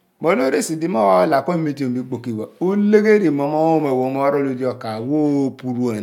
mo loor esi di mo oolah ku amition bo ikpoki pho ulegheri mu mo oomo awe pho mo rol ude okaagh opuruan